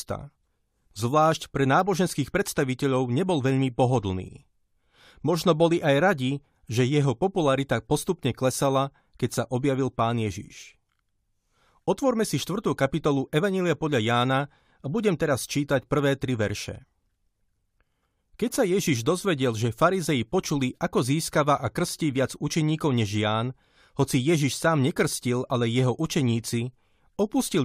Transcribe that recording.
ústa. Zvlášť pre náboženských predstaviteľov nebol veľmi pohodlný. Možno boli aj radi, že jeho popularita postupne klesala, keď sa objavil pán Ježiš. Otvorme si 4. kapitolu Evanília podľa Jána a budem teraz čítať prvé tri verše. Keď sa Ježiš dozvedel, že farizei počuli, ako získava a krstí viac učeníkov než Ján, hoci Ježiš sám nekrstil, ale jeho učeníci, opustil